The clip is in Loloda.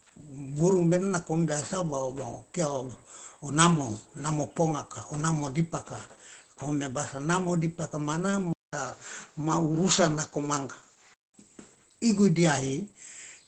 burung men nako biasa o kia o namo pongaka o namo dipaka nako ngom mia bahasa namo dipaka mana ma sa ma urusan nako ma igu diai